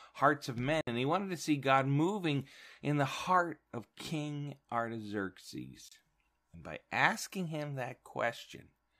hearts of men, and he wanted to see God moving in the heart of King Artaxerxes. And by asking him that question,